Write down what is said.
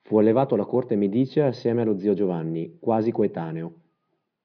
Fu allevato alla corte medicea assieme allo zio Giovanni, quasi coetaneo.